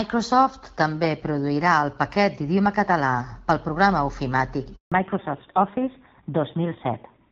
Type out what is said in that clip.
Microsoft també produirà el paquet d'idioma català pel programa ofimàtic Microsoft Office dos mil set.